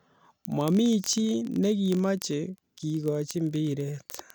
"Mamii chii nekimache kekochi mbiret.